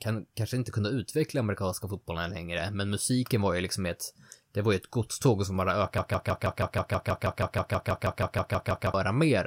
kan, kanske inte kunde utveckla amerikanska fotbollen längre, men musiken var ju liksom ett, det var ju ett godståg som bara ökade göra med